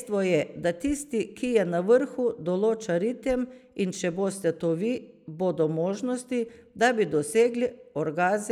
je, da tisti, ki je na vrhu, določa ritem, in če boste to vi, bodo možnosti, da bi dosegli orgazem,